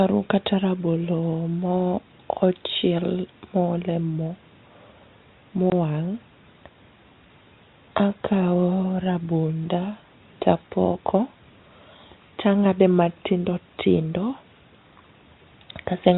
waru kata rabolo mo ochiel mo ole mo mowang' akaw rabonda tapoko tang'ade matindo tindo. Kaseng'ade